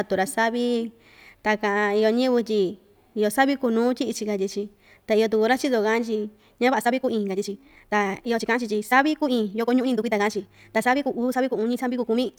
ndatu‑ra savi ta iyo ñɨvɨ tyi iyo savi ku nuu tyi'i‑chi katyi‑chi ta iyo tuku ra‑chito ka'a tyi ña‑va'a savi ku iin katyichi ta iyo‑chi ka'an‑chi tyi savi ku iin yokó ñu'un‑ñi ndukuita ka'an‑chi ta savi ku uu savi ku uñi savi ku kumi